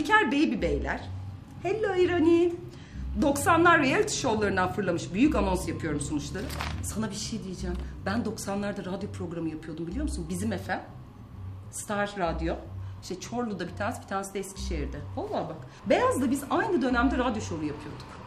İlker Baby Beyler, Hello İroni, 90'lar reality şovlarından fırlamış. Büyük anons yapıyorum sonuçları. Sana bir şey diyeceğim. Ben 90'larda radyo programı yapıyordum biliyor musun? Bizim FM. Star Radyo. İşte Çorlu'da bir tanesi, bir tanesi de Eskişehir'de. Vallahi bak. Beyaz'la biz aynı dönemde radyo şovu yapıyorduk.